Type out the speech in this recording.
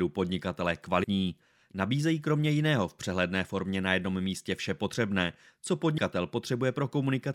podnikatele kvalitní. Nabízejí kromě jiného v přehledné formě na jednom místě vše potřebné, co podnikatel potřebuje pro komunikaci